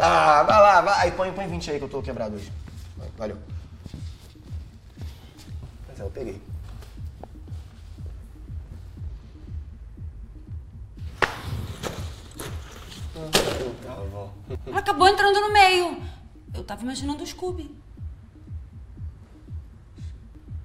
Ah, vai lá, vai. Aí põe, põe 20 aí que eu tô quebrado hoje. Valeu. Mas é, eu peguei. acabou entrando no meio. Eu tava imaginando o Scooby.